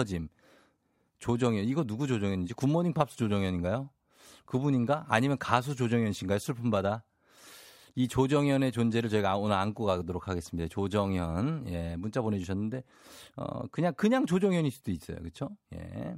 터짐. 조정현, 이거 누구 조정현인지? 굿모닝 팝스 조정현인가요? 그분인가? 아니면 가수 조정현 씨인가요? 슬픈바다 이 조정현의 존재를 제가 오늘 안고 가도록 하겠습니다. 조정현. 예, 문자 보내주셨는데, 어, 그냥, 그냥 조정현일 수도 있어요. 그쵸? 예.